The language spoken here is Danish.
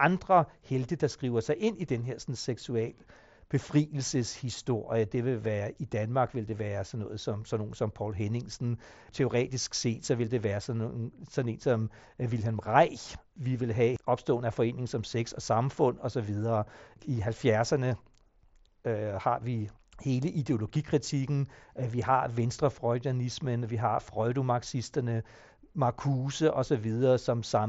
andre helte, der skriver sig ind i den her sådan, seksual befrielseshistorie. Det vil være, i Danmark vil det være sådan noget som, sådan nogen som Paul Henningsen. Teoretisk set, så vil det være sådan, nogen, sådan en som øh, Wilhelm Reich, vi vil have opstående af forening som sex og samfund osv. I 70'erne øh, har vi hele ideologikritikken, øh, vi har venstrefreudianismen, vi har freudomarxisterne, Marcuse osv., som